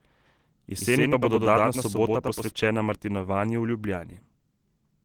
Jeseni pa bo dodatna sobota posvečena Martinovanju v Ljubljani.